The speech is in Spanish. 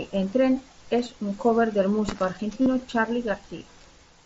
en tren" es un cover del músico argentino Charly García.